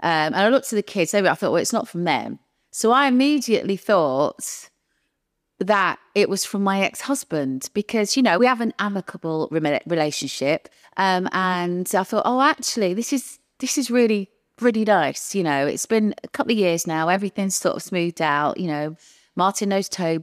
Um, and I looked at the kids, I thought, well, it's not from them. So I immediately thought that it was from my ex husband because, you know, we have an amicable re- relationship. Um, mm-hmm. and I thought, oh, actually, this is, this is really, really nice. You know, it's been a couple of years now, everything's sort of smoothed out, you know. Martin knows Toby,